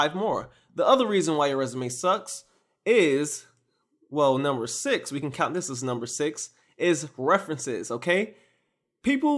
five more. The other reason why your resume sucks is, well, number six, we can count this as number six, is references, okay? People